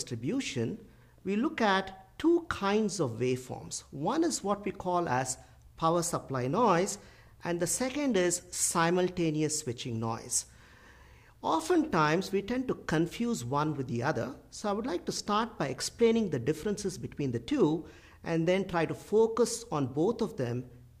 distribution, we look at two kinds of waveforms. One is what we call as power supply noise, and the second is simultaneous switching noise. Oftentimes, we tend to confuse one with the other, so I would like to start by explaining the differences between the two and then try to focus on both of them